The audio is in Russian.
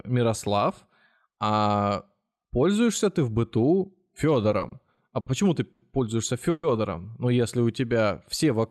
Мирослав, а пользуешься ты в быту Федором. А почему ты пользуешься Федором? Ну, если у тебя все